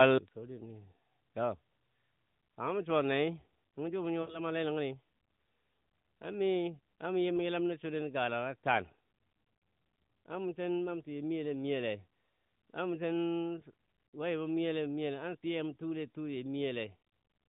kanga məsuwan ne nəngɔ nəngɔ ju mɔ nyuwa ləma le nəngɔni na minyi na muyimi mɔ yilam nə suruni galan na tan a ten mam tə you miyo le miyole mu yəlam nə suruni galana tan na mu ten mam tə yole miyole a mɔ ten we mɔ miyole a tiya mɔ tuu le tuu miyole